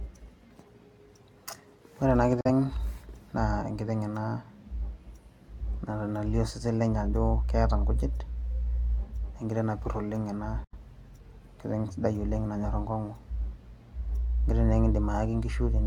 ore ena kiteng naa enkiteng ena nalio osesen lenye ajo keeta nkujit. enkiteng napir oleng ena. enkiteng sidai nanyor enkong'u. enkiteng naa ekidim ayaki nkishu